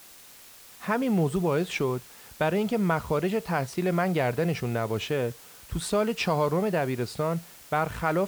همین موضوع باعث شد برای اینکه مخارج تحصیل من گردنشون نباشه تو سال چهارم دبیرستان برخلاف